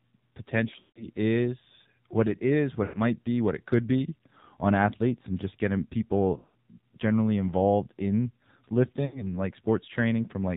potentially is, what it is, what might be, what it could be on athletes, and just getting people generally involved in lifting like sports training from like